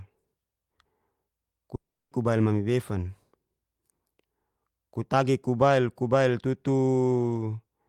kubail mami befan kutagi kubil kubail kubail tutuu